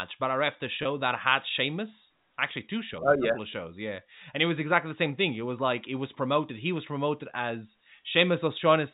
match, but I refed a show that had Sheamus. Actually, two shows, oh, a couple yeah. of shows, yeah. And it was exactly the same thing. It was like it was promoted. He was promoted as Sheamus O'Shaughnessy